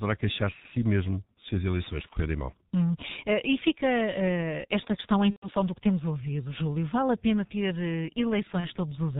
queixar-se de si mesmo se as eleições correrem mal. Hum. e fica esta questão em função do que temos ouvido, Júlio. Vale a pena ter eleições todos os